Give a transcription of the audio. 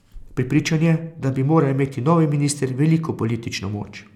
Prepričan je, da bi moral imeti novi minister veliko politično moč.